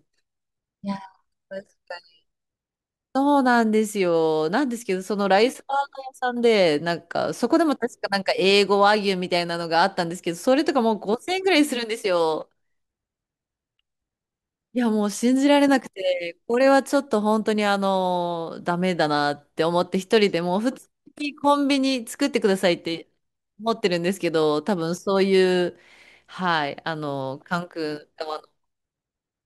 いや、確かにそうなんですよ。なんですけど、そのライスバーガー屋さんで、なんか、そこでも確かなんか英語和牛みたいなのがあったんですけど、それとかもう5000円ぐらいするんですよ。いや、もう信じられなくて、これはちょっと本当にあの、ダメだなって思って、一人でもう普通にコンビニ作ってくださいって思ってるんですけど、多分そういう、はい、あの、関空側の